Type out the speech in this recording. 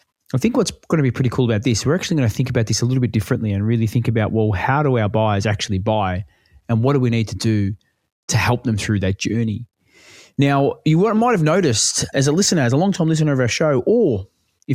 I think what's going to be pretty cool about this, we're actually going to think about this a little bit differently and really think about, well, how do our buyers actually buy and what do we need to do to help them through that journey? Now, you might have noticed as a listener, as a long time listener of our show, or